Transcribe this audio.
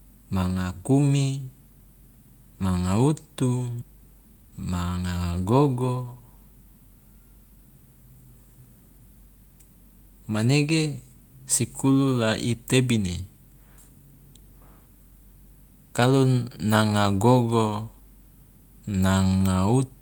manga kumi, manga utu, manga gogo, manege si kulu la i tebini, kalu nanga gogo, nanga